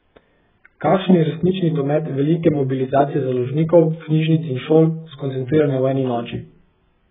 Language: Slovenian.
Kakšen je resnični domet velike mobilizacije založnikov, knjižnic in šol, skoncentrirane v eni noči?